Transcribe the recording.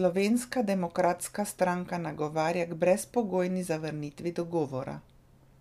Slovenska demokratska stranka nagovarja k brezpogojni zavrnitvi dogovora.